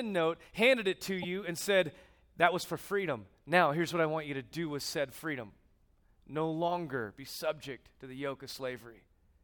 note, handed it to you, and said, That was for freedom. Now, here's what I want you to do with said freedom no longer be subject to the yoke of slavery.